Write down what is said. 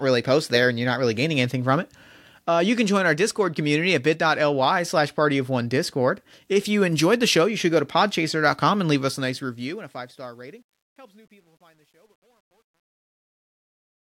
really post there and you're not really gaining anything from it. Uh, you can join our Discord community at bit.ly slash party of one Discord. If you enjoyed the show, you should go to podchaser.com and leave us a nice review and a five star rating. Helps new people find the show, but more importantly, it sends a nice little